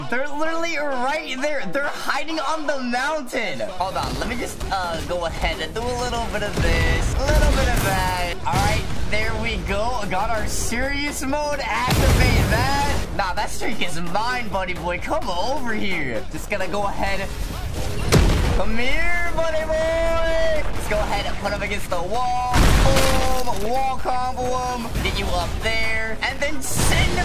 They're literally right there. They're hiding on the mountain. Hold on. Let me just uh, go ahead and do a little bit of this, a little bit of that. All right. There we go. Got our serious mode. Activate that. Nah, that streak is mine, buddy boy. Come over here. Just gonna go ahead. Come here, buddy boy. Let's go ahead and put him against the wall. Boom. Wall combo him. Get you up there and send